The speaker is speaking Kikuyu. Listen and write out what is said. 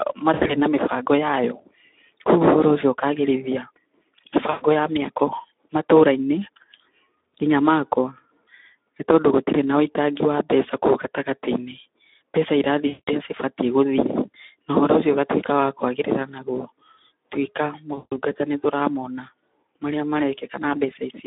matarĩ na mĩbango yayo, koguo ũhoro ũcio ũkagĩrithia mĩbango ya mĩkao matũra-inĩ, nginya makwa, nĩ tondũ gũtirĩ na wũitangi wa mbeca kũu gatagatĩ-inĩ, mbeca irathiĩ kũrĩa cibatiĩ gũthiĩ na ũhoro ũcio ũgatuĩka wa kwagĩrĩra na gũtuĩka motungata nĩtũramona marĩa marekĩka na mbeca icio.